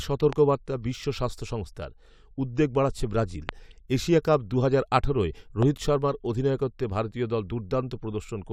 সতর্কবার্তা বিশ্ব স্বাস্থ্য সংস্থার। উদ্বেগ বাড়াচ্ছে ব্রাজিল। এশিয়া কাপ দুহাজার আঠারোয় রোহিত শর্মার অধিনায়কত্বে ভারতীয় দল দুর্দান্ত প্রদর্শন